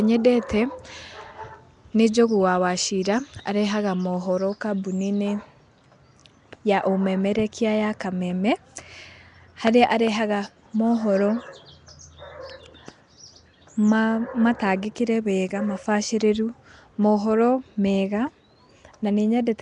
nyendete nĩ Njogu wa Wachira arehaga mũhoro kambũninĩ ya ũmemerekia ya kameme harĩa arehaga mohoro matangĩkĩre wega, mabacĩrĩru, mohoro mega na nĩnyendete